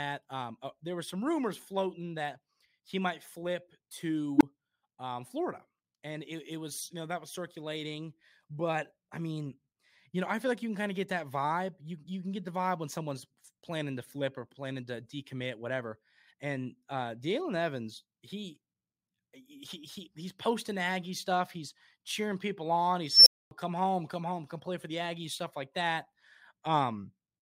that um, uh, there were some rumors floating that he might flip to um, Florida. And it, it, was, you know, that was circulating. But I mean, you know, I feel like you can kind of get that vibe. You you can get the vibe when someone's planning to flip or planning to decommit, whatever. And uh Dalen Evans, he he, he he's posting Aggie stuff. He's cheering people on. He's come home, come home, come play for the Aggies, stuff like that. Um,